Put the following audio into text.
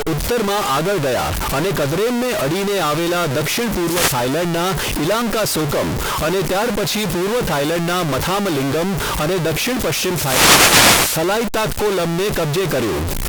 ઉત્તરમાં આગળ ગયા અને કદરેમને અડીને આવેલા દક્ષિણ પૂર્વ થાઈલેન્ડના ઈલાન્કાસોકમ અને ત્યારપછી પૂર્વ થાઈલેન્ડના મથામલિંગમ અને દક્ષિણ પશ્ચિમ થાઈલેન્ડના થલાઈતાક્કોલમને કબજે કર્યું.